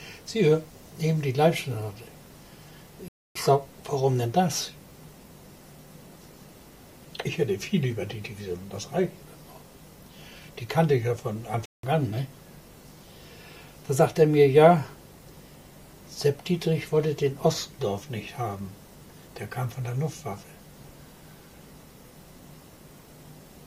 Sie nehmen die Leibstandarte. Ich sage, warum denn das? Ich hätte viel über die Division das Reich. Die kannte ich ja von Anfang an. Ne? Da sagt er mir, ja, Sepp Dietrich wollte den Ostendorf nicht haben. Der kam von der Luftwaffe.